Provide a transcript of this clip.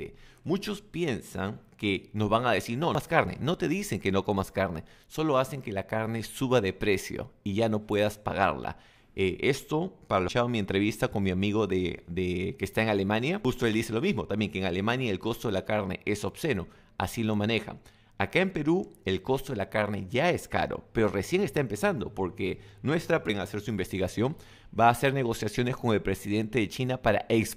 Muchos piensan que nos van a decir, no, comas carne. No te dicen que no comas carne, solo hacen que la carne suba de precio y ya no puedas pagarla. Eh, esto, para los escuchado mi entrevista con mi amigo de, que está en Alemania, justo él dice lo mismo, también que en Alemania el costo de la carne es obsceno, así lo manejan. Acá en Perú el costo de la carne ya es caro, pero recién está empezando porque nuestra pueden hacer su investigación, va a hacer negociaciones con el presidente de China para